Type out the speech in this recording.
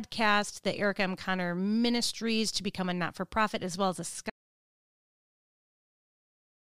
podcast, the Erica M. Connor Ministries to become a not for profit, as well as a scholarship